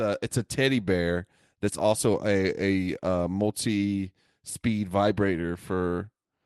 a, it's a teddy bear that's also a, a, a uh, multi speed vibrator for